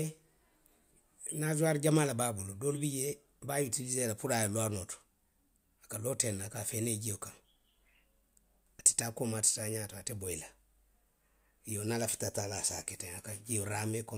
naasuwaari jamaa le be a bulu, doolu bi jee a be i, a ka utilisee puru a ye loo a nooto, a ka loo teŋ ne ka a feenee jio kaŋ, a ti taa kooma, a ti taa ňaato, a te boyi la.; Iyoo niŋ a lafita taa la a se a ke teŋ a ka jio raamee